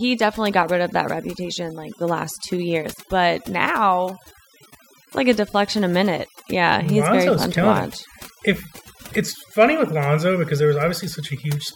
he definitely got rid of that reputation like the last two years. But now it's like a deflection a minute. Yeah, he's Lonzo's very fun to watch. It. If it's funny with Lonzo because there was obviously such a huge